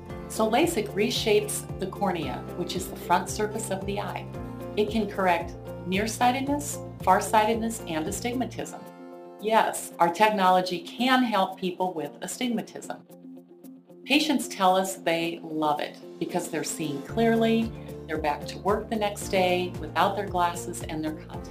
So LASIK reshapes the cornea, which is the front surface of the eye. It can correct nearsightedness, farsightedness, and astigmatism. Yes, our technology can help people with astigmatism. Patients tell us they love it because they're seeing clearly, they're back to work the next day without their glasses and their